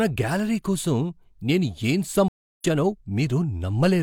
Gallery కోసం నేను ఏం సంపాదించానో మీరు నమ్మలేరు!